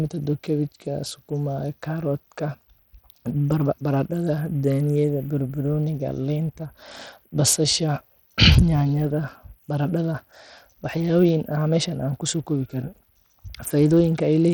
tahdo kabejka, sukumaga, caroodka, baradatha, daniyada iyo bar baroniga, linta, basashaa, nyanyada, baradadha wax yaboyin aa meshan ku sokowi karin, faidhooyiinka ee